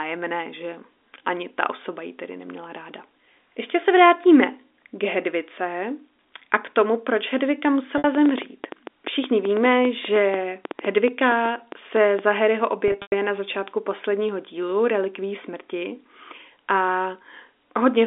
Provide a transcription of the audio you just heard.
vzájemné, že ani ta osoba ji tedy neměla ráda. Ještě se vrátíme k Hedvice a k tomu, proč Hedvika musela zemřít. Všichni víme, že Hedvika se za Harryho obětuje na začátku posledního dílu Relikví smrti a hodně